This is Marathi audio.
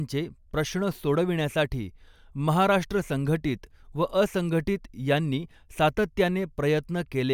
प्रश्न सोडविण्यासाठी महाराष्ट्र संघटित व अंसघटित यांनी सातत्याने प्रयत्न केले